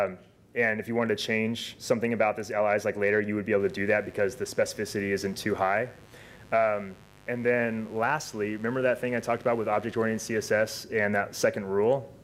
Um, and if you wanted to change something about this LIs like later, you would be able to do that because the specificity isn't too high. Um, and then lastly, remember that thing I talked about with object-oriented CSS and that second rule?